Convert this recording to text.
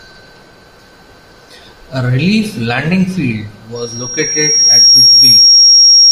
A relief landing field was located at Whitby.